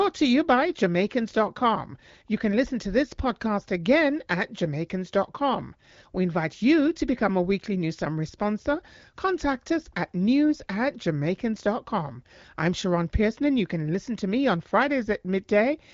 brought to you by Jamaicans.com. You can listen to this podcast again at Jamaicans.com. We invite you to become a weekly news summary sponsor. Contact us at news at Jamaicans.com. I'm Sharon Pearson and you can listen to me on Fridays at midday